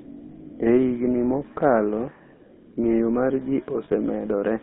E higni mokalo, ng’eyo mar ji osemedore .